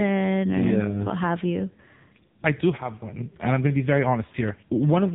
action or yeah. what have you. I do have one, and I'm going to be very honest here. One of